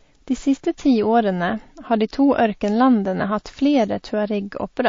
De siste tiårene har de to ørkenlandene hatt flere tuareg-opprør.